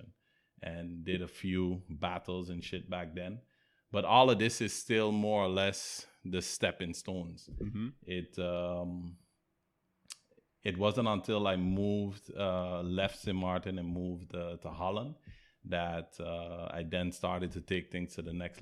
and did a few battles and shit back then. But all of this is still more or less the stepping stones. Mm-hmm. It um, it wasn't until I moved uh, left St. Martin and moved uh, to Holland that uh, I then started to take things to the next